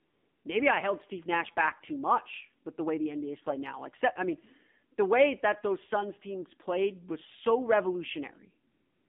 maybe I held Steve Nash back too much with the way the NBA's played now. Like, I mean, the way that those Suns teams played was so revolutionary